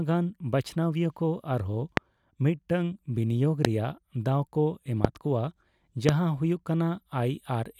ᱟᱭᱢᱟᱜᱟᱱ ᱵᱟᱪᱷᱱᱟᱣᱤᱭᱟᱹ ᱠᱚ ᱟᱨᱦᱚᱸ ᱢᱤᱫᱴᱟᱝ ᱵᱤᱱᱤᱭᱳᱜ ᱨᱮᱭᱟᱜ ᱫᱟᱣ ᱠᱚ ᱮᱢᱟᱫ ᱠᱚᱣᱟ ᱡᱟᱦᱟᱸ ᱦᱩᱭᱩᱜ ᱠᱟᱱᱟ ᱟᱭᱹ ᱟᱨᱹ